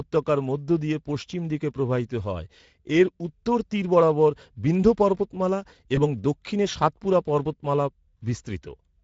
উপত্যকার মধ্য দিয়ে পশ্চিমদিকে প্রবাহিত হয়, এর উত্তর তীর বরাবর বিন্ধ্য পর্বতমালা এবং দক্ষিণে সাতপুরা পর্বতমালা বিস্তৃত।